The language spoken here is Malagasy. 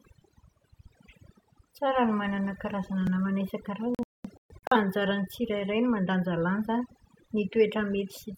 Tsara ny manana karazana namana isan-karazany. Fa anjaran'ny tsirairay ny mandanjalanja ny toetra mety sy